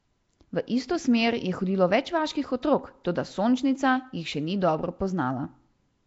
V isto smer je hodilo več vaških otrok, toda Sončnica jih še ni dobro poznala.